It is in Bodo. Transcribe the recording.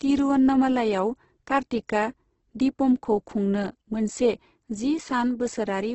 तिरुवन्नमलईआव, कार्तिका दीपमखौ खुंनो मोनसे जि सान बोसोरारि